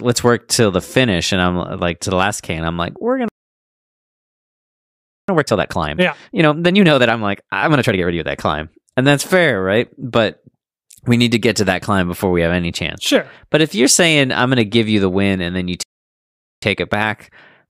let's work till the finish." And I'm like to the last K and I'm like, "We're going to work till that climb." Yeah. You know, then you know that I'm like, I'm going to try to get rid of you at that climb. And that's fair, right? But we need to get to that climb before we have any chance. Sure. But if you're saying I'm going to give you the win and then you take it back,